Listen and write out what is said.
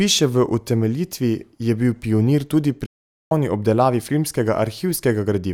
piše v utemeljitvi, je bil pionir tudi strokovni obdelavi filmskega arhivskega gradiva.